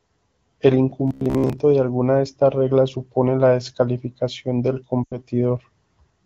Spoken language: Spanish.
El incumplimiento de alguna de estas reglas supone la descalificación del competidor.